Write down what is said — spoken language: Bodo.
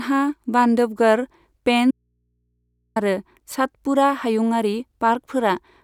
बान्धवगढ़, पेन्च, आरो सातपुड़ा हायुङारि पार्कफोरा